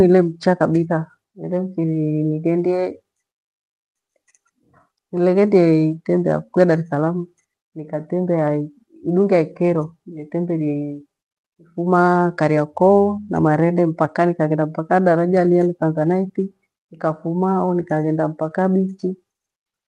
nilemcha kabitha ni mfiri nighendie nighendie itembea kuya Darithalamu nikatembea idungia ikero nitembelie uma Kariakoo na marende mpaka nikaghenda mpaka idaraja liya la Tanzanaiti, nikafumaho nikaghenda mpaka bichi,